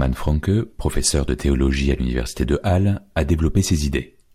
Francke, professeur de théologie à l'université de Halle, a développé ses idées.